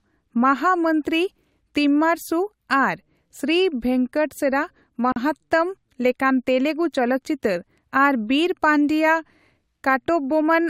ᱢᱟᱦᱟ ᱢᱚᱱᱛᱨᱤ ᱛᱤᱢᱢᱟᱨᱚᱥᱩ ᱟᱨ ᱥᱨᱤ ᱵᱷᱮᱝᱠᱴᱮᱥᱚᱨᱟ ᱢᱟᱦᱟᱛᱛᱚᱢ ᱞᱮᱠᱟᱱ ᱛᱮᱞᱮᱜᱩ ᱪᱚᱞᱚᱛᱪᱤᱛᱟᱹᱨ ᱟᱨ ᱵᱤᱨ ᱯᱟᱱᱰᱤᱭᱟ ᱠᱟᱴᱴᱟᱵᱳᱢᱢᱚᱱ